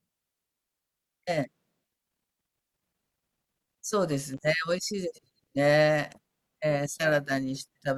ええ。そうですね。美味しいですね。ええ、サラダにして食